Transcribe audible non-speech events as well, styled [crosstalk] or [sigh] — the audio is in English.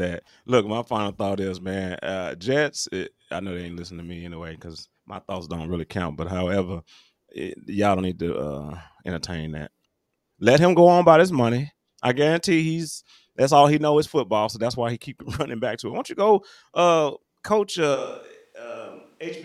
that, look, my final thought is, man, uh, Jets. It, eh, I know they ain't listening to me anyway because my thoughts don't really count. But however, it, eh, y'all don't need to uh, entertain that. Let him go on about his money. I guarantee he's that's all he know is football, so that's why he keep [laughs] running back to it. Why don't you go, uh, coach, uh, um,